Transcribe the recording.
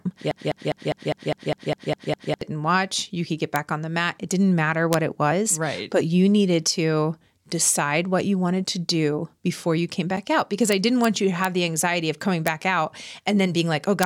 Yes. sit and watch, you could get back on the mat. It didn't matter what it was. Right. But you needed to decide what you wanted to do before you came back out because I didn't want you to have the anxiety of coming back out and then being like, oh